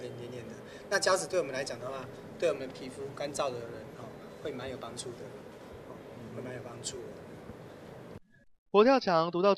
点黏黏的。那胶质对我们来讲的话，对我们皮肤干燥的人哦，会蛮有帮助的，会蛮有帮助。佛跳墙独到